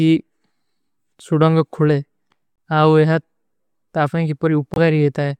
ଜଣା ଜନ୍ତୁ